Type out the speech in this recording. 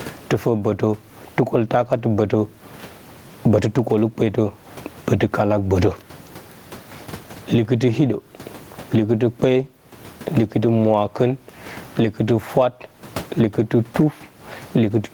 tɨpe bətə, tukoltaka lɨ bətə. k bətt tukolukpetə, bətt-kalagbətə. Likɨtɨ-hiɗə, likɨtɨ-kpe,